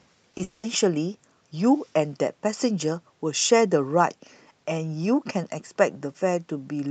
essentially you and that passenger will share the ride and you can expect the fare to be